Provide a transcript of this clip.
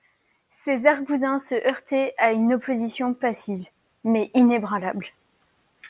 Ses argousins se heurtaient à une opposition passive, mais inébranlable.